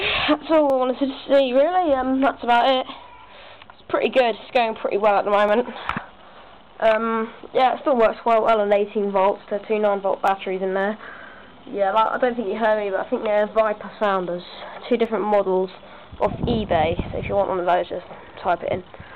That's all I wanted to see, really. Um, that's about it. It's pretty good. It's going pretty well at the moment. Um, yeah, it still works well, well on 18 volts. There are two 9 volt batteries in there. Yeah, like, I don't think you heard me, but I think they're Viper sounders two different models off eBay, so if you want one of those, just type it in.